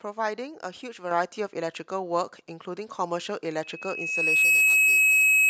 providing A huge variety of electrical work including commercial electrical installation and upgrades